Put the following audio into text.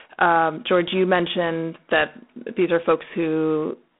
um, George, you mentioned that these are folks who,